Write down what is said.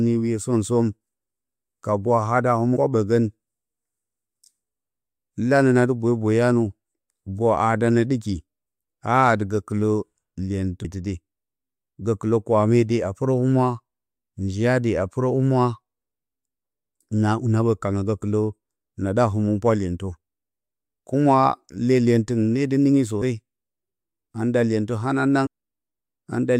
hiwye som-som ka gwaha da həmənpwa ɓəgən lanə na dɨ bwe boyanə gwa ha dan nə ɗiki a hadɨ gəkələ kwame de a pɨrə humwa njiya de a pɨrə humwa na ɓə kangə gəkələ na da həmənpwa iyentə kuma le ɨ ne dɨ nɨngi sosai hɨn ɗa iyentə hananang hɨn ɗa